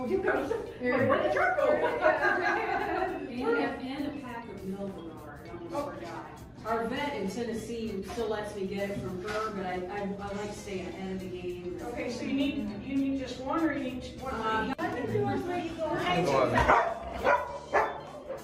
you go. Where did your go? and, and a pack of Milvenor. I almost oh. forgot. Our vet in Tennessee still lets me get it from her, but I, I, I like to stay ahead of the game. Okay, so you need you need just one or you need one. Um, I think we want to go.